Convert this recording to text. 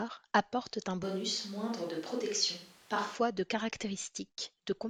apportent un bonus moindre de protection, parfois de caractéristique, de